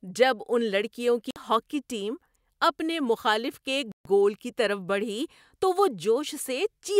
جب ان لڑکیوں کی ہاکی ٹیم اپنے مخالف کے گول کی طرف بڑھی تو وہ جوش سے